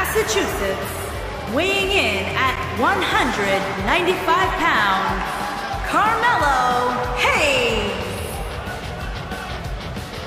Massachusetts, weighing in at 195 pounds, Carmelo Hayes.